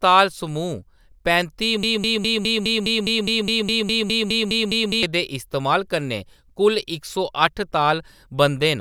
ताल समूह् पैंती दे इस्तेमाल कन्नै कुल इक सौ अट्ठ ताल बनदे